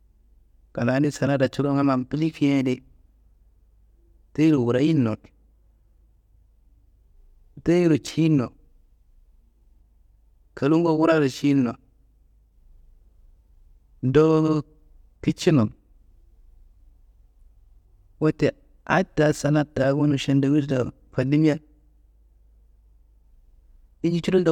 klani salada coron kamma buri fiyeyadi deyero wurayinno, deyero ciyinno, kolungu wuraro ciyinno, dowo kicino. Wote adda salad da wunu šendiwuš doworo falima, inji coro n